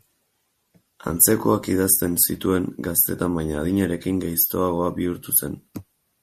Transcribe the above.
Antzekoak idazten zituen gaztetan baina adinarekin gaiztoago bihurtu zen.